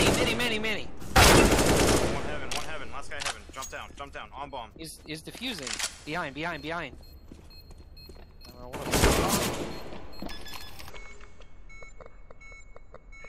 many, many, many jump down, on bomb. He's, he's defusing. Behind, behind, behind.